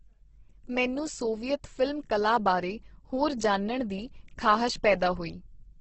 ਮੈਨੂੰ ਸੋਵੀਅਤ ਫ਼ਿਲਮ-ਕਲਾ ਬਾਰੇ ਹੋਰ ਜਾਣਨ ਦੀ ਖਾਹਸ਼ ਪੈਦਾ ਹੋਈ.